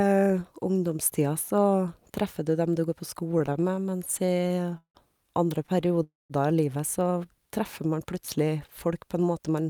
ungdomstida så treffer du dem du går på skole med, mens i andre perioder av livet så treffer man plutselig folk på en måte man